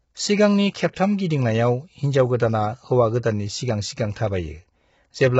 सिगांनि खेबथाम गिदिंनायाव, हिन्जाव-गोदाना हौवा-गोदाननि सिगां सिगां थाबायो, जेब्ला